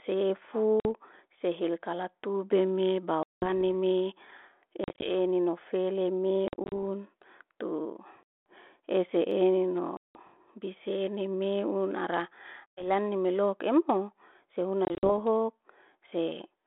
sefu sehil kalatubeme bawaneme ese enino feleme un tu ese enino. Besemeun ara alanai melo emho, sehuna lohok